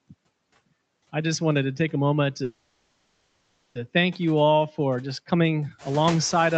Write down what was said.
I just wanted to take a moment to thank you all for just coming alongside